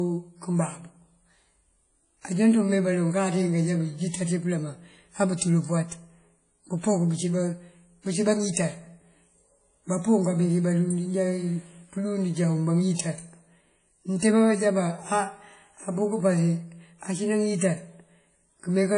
kumbabú. Ajënţúme baloŋ kateenk aja bëjita ţí pëlëma abutul puwat bëpok bëncí baŋitar, bampunk bukun balund já plund jabukun baŋitar. Mëntee banjá á abuk pase ací naŋitar këmee